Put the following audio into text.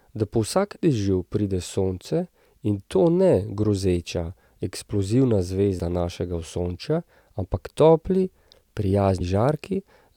da po vsakem dežju pride sonce, in to ne grozeča, eksplozivna zvezda našega osončja, ampak topli, prijazni žarki,